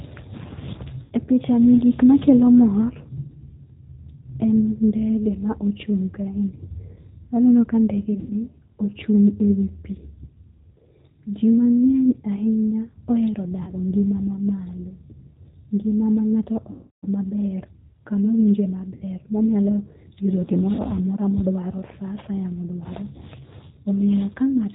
E picha ni gik makelo mor en ndege ma ochung' kae. Aneno ka ndege ni ochung' e wi pi. Ji mang'eny ahinya ohero dago ngima mamalo. Ngima ma ng'ato maber kama owinje maber monyalo yudo gimoro amora modwaro. Sa asaya modwaro. Omiyo ka ng'ato